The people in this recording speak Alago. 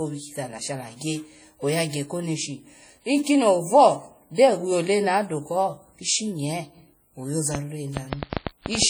wiki dala shola gya, oyagya ko neshi inkono ovu gyo wole nadokaho ishinye oyoza rora danu,